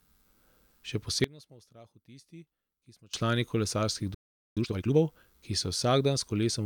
Še posebno smo v strahu tisti, ki smo člani kolesarskih društev ali klubov, ki se vsak dan s kolesom